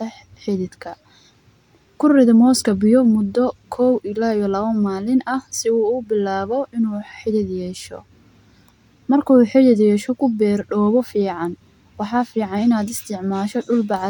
xididgka. Ku rid mooska biyo muddo 1-2 maalin ah si uu u bilaabo inuu xidiidiyay u yesho. Markuu xidiidiyay ku beir dhowe fiican. Waxaa fiican inaad isticmaasho dhul